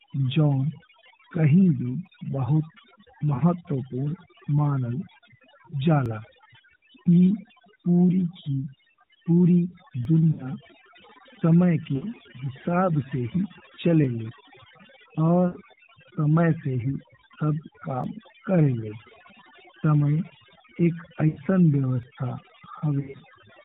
जौन कइहीं भी बहुत महत्वपूर्ण मानल जाला। ई पूरी के पूरी दुनिया समय के हिसाब से ही चलेले और समय से ही सब काम करेला। समय एक अइसन व्यवस्था हवे